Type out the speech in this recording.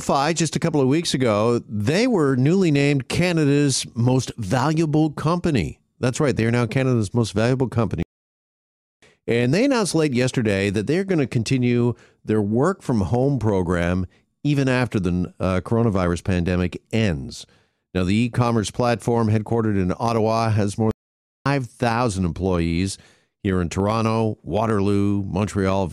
just a couple of weeks ago, they were newly named Canada's most valuable company. That's right, they are now Canada's most valuable company, And they announced late yesterday that they're going to continue their work from home program even after the uh, coronavirus pandemic ends. Now, the e commerce platform headquartered in Ottawa has more 5,000 employees here in Toronto, Waterloo, Montreal,